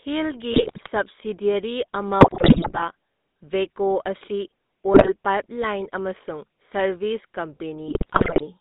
ꯍꯤꯜꯒꯤ subsidiary ꯑꯃ ꯑꯣꯏꯔꯤꯕ ꯚꯦꯀꯣ ꯑꯁꯤ ꯑꯣꯏꯜ ꯄꯥꯏꯞꯂꯥꯏꯟ ꯑꯃꯁꯨꯡ ꯁꯔꯕꯤꯁ ꯀꯝꯄꯦꯅꯤ ꯑꯃꯅꯤ꯫